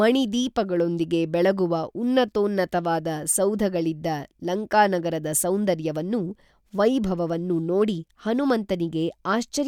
ಮಣಿ ದೀಪಗಳೊಂದಿಗೆ ಬೆಳಗುವ ಉನ್ನತೋನ್ನತವಾದ ಸೌಧಗಳಿದ್ದ ಲಂಕಾನಗರದ ಸೌಂದರ್ಯವನ್ನು ವೈಭವವನ್ನು ನೋಡಿ ಹನುಮಂತನಿಗೆ